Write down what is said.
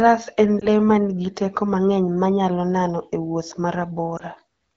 Faras en le ma nigi teko mang'eny ma nyalo nano e wuoth ma rabora.